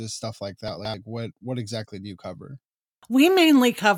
stuff like that? Like, what what exactly do you cover? We mainly cover